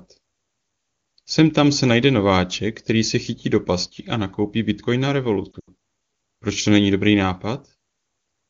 Sem tam se najde nováček, který se chytí do pasti a nakoupí bitcoin na Revolutu. Proč to není dobrý nápad?